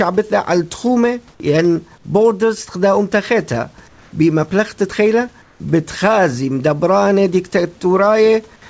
مشعبثة على تخومة يعني بوردرز خدا أمتا خيتا بمبلغ تتخيله بتخازي مدبرانة ديكتاتوراية